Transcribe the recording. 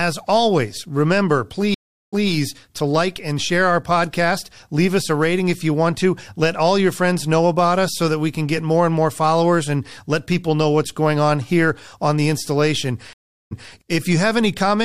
As always, remember, please, to like and share our podcast. Leave us a rating if you want to. Let all your friends know about us so that we can get more and more followers and let people know what's going on here on the installation. If you haven't any comments,